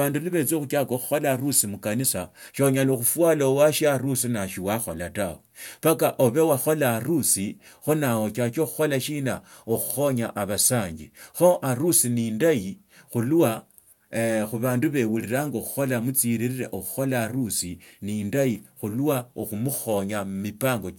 lwe betsakhutsiaka khukhola harusi mukanisa shonyala khufwala washio harusi ne shiwakhola tawe mpaka obe waakhola harusi kho nawe uchake khuchola shina okhukhonya abasanji kho harusi ni nndahi khulwa khubandu beeuritanya okhukhola mutsirirae okhukhola harusi nundahi khulwa okhumukhonya mumipango